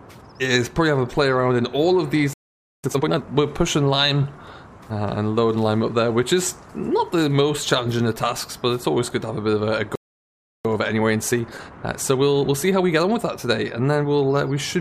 is probably have a play around in all of these at some point. Now, we're pushing Lime uh, and loading Lime up there, which is not the most challenging of tasks, but it's always good to have a bit of a, a go of it anyway and see. Uh, so we'll we'll see how we get on with that today, and then we'll uh, we should